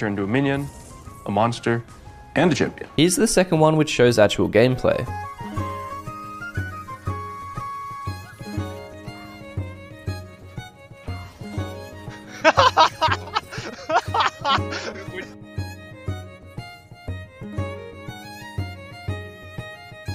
turn into a minion, a monster, and a champion. Here's the second one which shows actual gameplay.